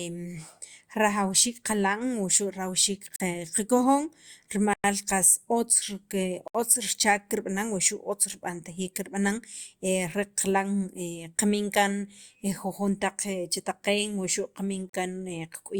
rajawxiik qilan wuxu' rajawxiik qakojon rimal qas otz richaak kirb'anan wuxu' otz rib'antajiik kirbanan re qilan qamin kaan jujon taq chetaq qeen, wuxu' qamin kaan qak'uya'